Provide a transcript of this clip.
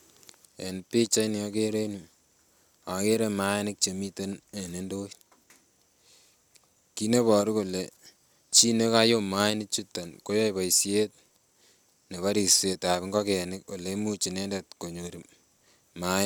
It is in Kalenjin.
En pichait ni okere en yuu okere maaanik chemiten en ndoit kit neboru kole chii nekayum maaniik chuton koyoe boisiet nebo ripsetab ngokenik oleimuch inendet konyor maaniik